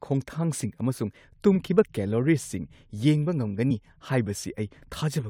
ꯈꯣꯡꯊꯥꯡꯁꯤꯡ ꯑꯃꯁꯨꯡ ꯇꯨꯝꯈꯤꯕ ꯀꯦꯂꯣꯔꯤꯁꯤꯡ ꯌꯦꯡꯕ ꯉꯝꯒꯅꯤ ꯍꯥꯏꯕꯁꯤ ꯑꯩ ꯊꯥꯖꯕ